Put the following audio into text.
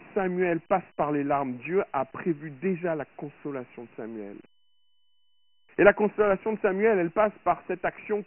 Samuel passe par les larmes, Dieu a prévu déjà la consolation de Samuel. Et la consolation de Samuel, elle passe par cette action